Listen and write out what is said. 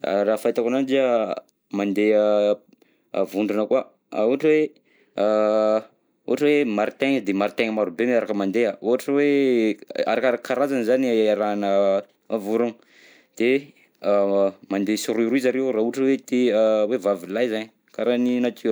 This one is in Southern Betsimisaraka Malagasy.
a raha fahitako ananjy an, mandeha vondrona koa, raha ohatra hoe a ohatra hoe martin, de martin marobe miaraka mandeha, ohatra hoe arakaraka karazany zany iarahana vorogna, de a mandeha tsiroiroy zareo raha ohatra hoe te a hoe vavy lahy zany, ka raha ny natiora,